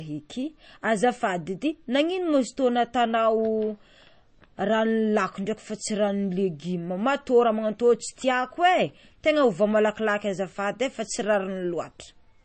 eky azafady edy nagnino ma izy tô nataonao raha lako ndraiky fa tsy raha legioma mah tô raha magnan'tô tsy tiàko e tegna ovao malakilaky azafady e fa tsy rariny loatra.